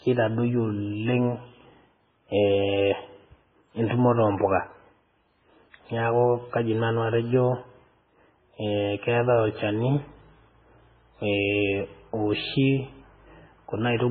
keitadoyio oleng eh entumoto ompuka niaku kaidim nanu atejo eh keetae olchani eh owoshi kuna